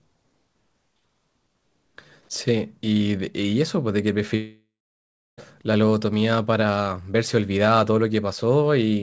sí, y, de- y eso, pues de que la lobotomía para verse olvidada todo lo que pasó y,